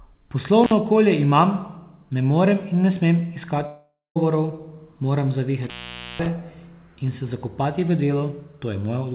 Poslovno okolje imam, ne morem in ne smem iskati izgovorov, moram zavihati in se zakopati v delo, to je moja